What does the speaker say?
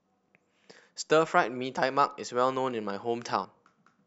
Stir Fried Mee Tai Mak is well known in my hometown